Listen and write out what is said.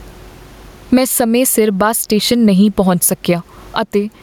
ਮੈਂ ਸਮੇਂ ਸਿਰ ਬੱਸ ਸਟੇਸ਼ਨ ਨਹੀਂ ਪਹੁੰਚ ਸਕੀਆ ਅਤੇ